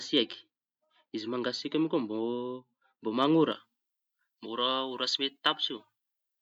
mangatsiaky. Izy mangatsiaky io koa mbô manoraora tsy mety tapitsy io.